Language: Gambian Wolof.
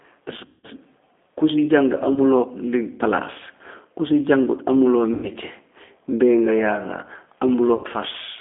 parce ku si jàng amuloo li- palaas, ku si jàngut amuloo métier mbéy nga yaakaar, amuloo fas,